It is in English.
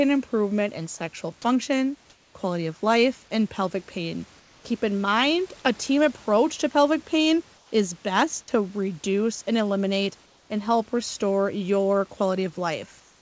improvement in sexual function, quality of life, and pelvic pain. Keep in mind, a team approach to pelvic pain is best to reduce and eliminate and help restore your quality of life.